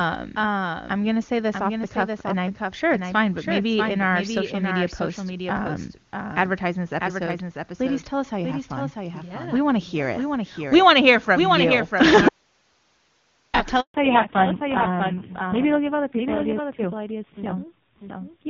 um i'm gonna say this off the cuff and i'm sure it's fine but maybe in our social media post um advertising this episode ladies tell us how you have fun yeah. We want to hear it. We want to hear from you. but yeah, tell how you have fun. Um, maybe it'll give other people ideas too. So, mm-hmm.